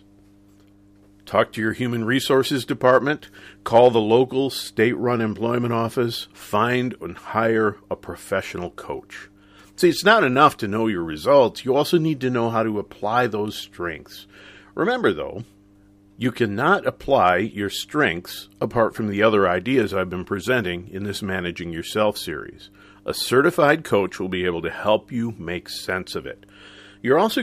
Talk to your human resources department, call the local state run employment office, find and hire a professional coach. See, it's not enough to know your results, you also need to know how to apply those strengths. Remember, though, you cannot apply your strengths apart from the other ideas I've been presenting in this Managing Yourself series. A certified coach will be able to help you make sense of it. You're also